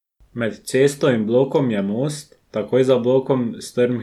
Med cesto in blokom je most, takoj za blokom strm